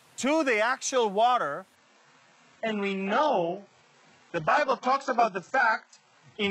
to the actual water. And we know the Bible talks about the fact in